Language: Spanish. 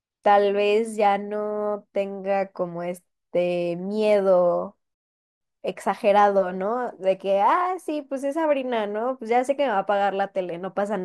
tal vez ya no tenga como este miedo exagerado, ¿no? De que, ah, sí, pues es Sabrina, ¿no? Pues ya sé que me va a pagar la tele, no pasa